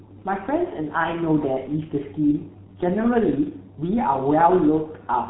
my friends and I know that with the scheme generally we are well looked